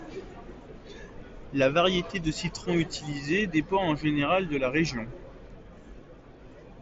La variété de citron utilisé dépend en général de la région.